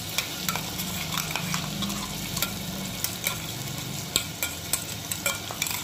ये